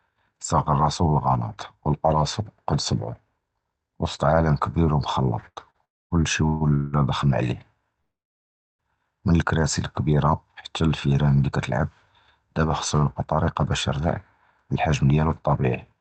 צְגַ'ר רַאסוּ בַּלְגְּלַאט וְלְקַא רַאסוּ קַד צְבַעוּ פִוַסְט עָלַם קְבִיר וּמְחַלְט כּּל שִי' וְלַא דּוּזְ'ם עָלֵיה, מַלְקְרַאסִי הַקְּבִירָה, חַתַּּא הַפֵירַאן לִי קִתְלַעַב דַאבָּא, חַסוּ יַלְקַאוּ תְּרוּקְה בַּאש יִרְגַּע לַחְ'מְוּם דִיַּלְהוּ הַטַּבִיעִי